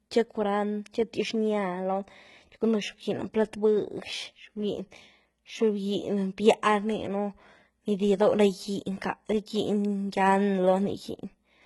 che curand, che btiwx xnia lony, cun do’ xob giny lany plat bïx, xob giny, xob giny bya rninu, ni rie do’ ra giny nga, giny ngyan lo nii, giny,